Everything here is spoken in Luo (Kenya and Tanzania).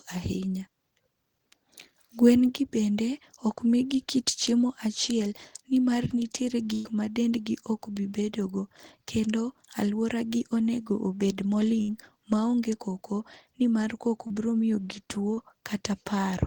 ahinya. Gwen gi bende, ok migi kit chiemo achiel nimar nitiere gik ma dendgi ok bi bedogo, kendo alworagi onego obed moling' maonge koko nimar koko biro miyogi tuo kata paro.